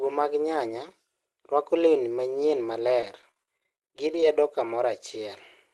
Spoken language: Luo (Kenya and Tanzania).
mag nyanya ruako lweni manyien maler ,gi riedo kamoro achiel